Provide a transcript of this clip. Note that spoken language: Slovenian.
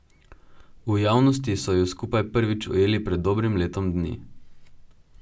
V javnosti so ju skupaj prvič ujeli pred dobrim letom dni.